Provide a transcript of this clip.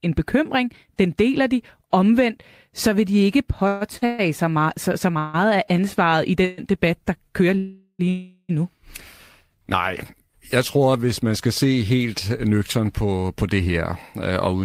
en bekymring, den deler de. Omvendt, så vil de ikke påtage sig så meget af ansvaret i den debat, der kører lige nu. Nej, jeg tror, at hvis man skal se helt nøgtern på, på det her, øh, og uden